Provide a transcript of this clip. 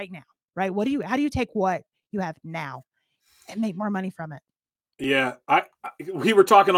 now right what do you how do you take what you have now and make more money from it. Yeah, I, I, we were talking